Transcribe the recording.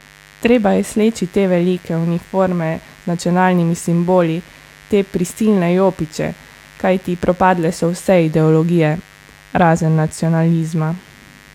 Treba je sleči te velike uniforme z nacionalnimi simboli, te prisilne jopiče, kajti propadle so vse ideologije, razen nacionalizma.